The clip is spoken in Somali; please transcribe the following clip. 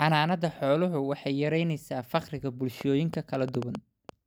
Xanaanada xooluhu waxay yaraynaysaa faqriga bulshooyinka kala duwan